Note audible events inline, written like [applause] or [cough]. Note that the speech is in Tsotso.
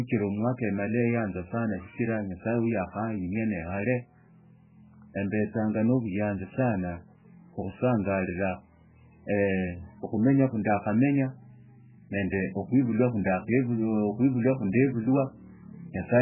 haruchile omwaka emala yanza sana sichira nyasaye wo yakhainia ne yalzo embetsanga nobuyansi sana okhusanganiraa, [hesitation] okhumenya kwo ndakhamenya nendi okhoibutwa kunda khuibulwa khuibulwa kundakhuibulwa nyasaye